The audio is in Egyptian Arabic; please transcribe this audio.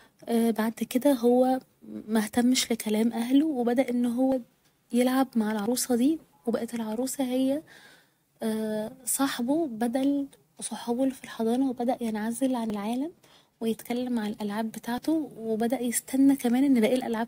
بعد كده هو مهتمش لكلام أهله و بدأ ان هو يلعب مع العروسة دي و بقت العروسة هي صاحبه بدل صحابه اللي في الحضانة و بدأ ينعزل عن العالم و يتكلم مع الألعاب بتاعته و بدأ يستنى كمان ان باقي الألعاب